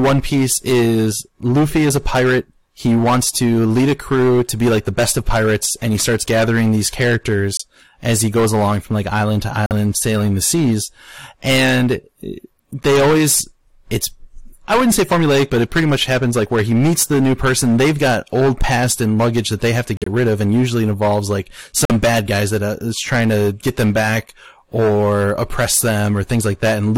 One Piece is Luffy is a pirate. He wants to lead a crew to be like the best of pirates, and he starts gathering these characters as he goes along from like island to island, sailing the seas. And they always, it's, I wouldn't say formulaic, but it pretty much happens like where he meets the new person. They've got old past and luggage that they have to rid of, and usually it involves like some bad guys that uh, is trying to get them back or oppress them or things like that. And